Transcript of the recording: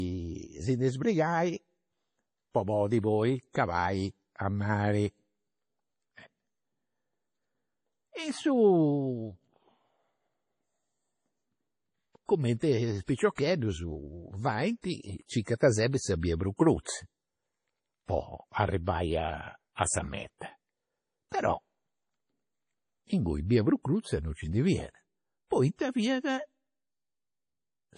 si si ndi sbrigai po ndi podiri poi calai a mari. In su cumenti is piciocheddus faint, circant sempri sa bia prus cruza po arribai a sa meta. Però inguni bia prus cruza non nci ndi fiat, poita fiat,